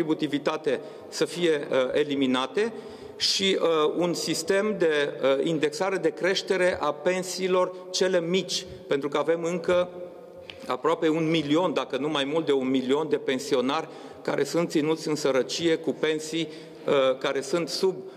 contributivitate să fie uh, eliminate și uh, un sistem de uh, indexare de creștere a pensiilor cele mici, pentru că avem încă aproape un milion, dacă nu mai mult de un milion de pensionari care sunt ținuți în sărăcie cu pensii uh, care sunt sub